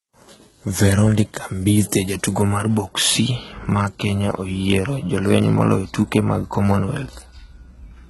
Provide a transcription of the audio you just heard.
Veronica Mbithe: Jatugo mar boksi ma Kenya oyiero jolweny moloyo tuke mag Commonwealth